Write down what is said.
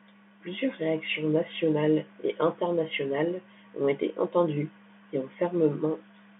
Plusieurs réactions nationales et internationales ont été entendues et ont fermement